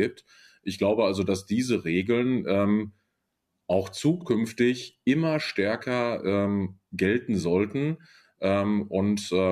gibt. Ich glaube also, dass diese Regeln ähm, auch zukünftig immer stärker ähm, gelten sollten. Ähm, und äh,